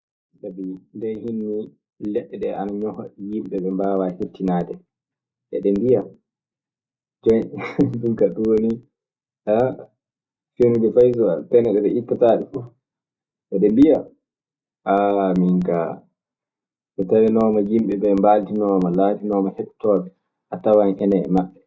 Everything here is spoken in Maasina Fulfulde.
Nden hinnii leɗɗe ɗe ana ñoha yimɓe ɓe mbaawaa hettinaade ɓe. Eɗe mbiya jonkaa ɗum kaa ɗum woni han, fenude pene ɗee fay ɗo ittuɗaa ɗe fuf. Eɓe mbiya ah mi kaa so tawinooma yimɓe ɓee mbaltinooma, laatinooma heɗotooɓe fuu a tawan enem e maɓɓe